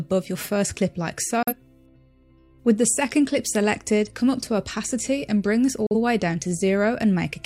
above your first clip like so. With the second clip selected, come up to opacity and bring this all the way down to zero and make a